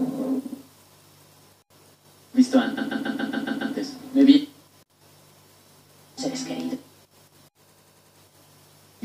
visto antes. Me vi. Seres queridos.